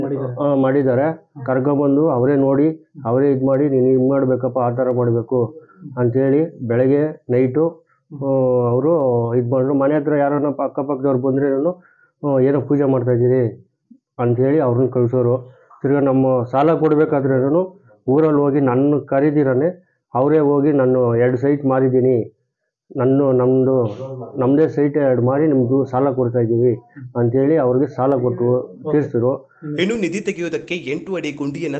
ಮಾಡಿದ್ದಾರೆ ಮಾಡಿದ್ದಾರೆ ಕರ್ಗ ಬಂದು ಅವರೇ ನೋಡಿ ಅವರೇ ಇದು ಮಾಡಿ ನೀನು ಇದು ಮಾಡಬೇಕಪ್ಪ ಆ ಥರ ಮಾಡಬೇಕು ಅಂಥೇಳಿ ಬೆಳಗ್ಗೆ ನೈಟು ಅವರು ಇದು ಮಾಡಿದ್ರು ಮನೆ ಹತ್ರ ಯಾರನ್ನ ಅಕ್ಕಪಕ್ಕದವ್ರು ಬಂದರೆ ನಾನು ಏನೋ ಪೂಜೆ ಮಾಡ್ತಾಯಿದ್ದೀರಿ ಅಂಥೇಳಿ ಅವ್ರನ್ನ ಕಳಿಸೋರು ತಿರ್ಗಿ ನಮ್ಮ ಸಾಲ ಕೊಡಬೇಕಾದ್ರೂ ಊರಲ್ಲಿ ಹೋಗಿ ನನ್ನ ಕರೀದಿರನೇ ಅವರೇ ಹೋಗಿ ನಾನು ಎರಡು ಸೈಟ್ ಮಾರಿದ್ದೀನಿ ನನ್ನ ನಮ್ಮದು ನಮ್ಮದೇ ಸೈಟ್ ಎರಡು ಮಾರಿ ನಿಮ್ಮದು ಸಾಲ ಕೊಡ್ತಾಯಿದ್ದೀವಿ ಅಂಥೇಳಿ ಅವ್ರಿಗೆ ಸಾಲ ಕೊಟ್ಟು ತೀರಿಸಿದ್ರು ಇನ್ನು ನಿಧಿ ತೆಗೆಯುವುದಕ್ಕೆ ಎಂಟು ಅಡಿ ಗುಂಡಿಯನ್ನ